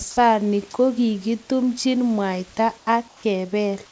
tanzani ko kokitumchi mwaita ak kepel